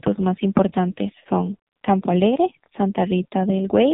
más importantes son: Campo Alegre, Santa Rita del Weil